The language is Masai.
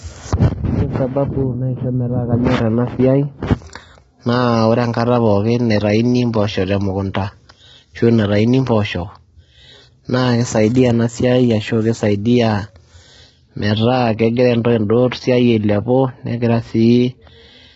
ore sababu naisho metaa kanyor ena siai, naa ore enkata pookin naitayuni mpoosho temkunta, ashu naitayuni mpooshok, naa kisaidia ena siai, ashu kisaidia metaa kegira eda siai ailepu, negira sii